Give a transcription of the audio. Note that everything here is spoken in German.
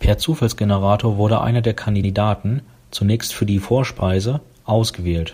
Per Zufallsgenerator wurde einer der Kandidaten, zunächst für die Vorspeise, ausgewählt.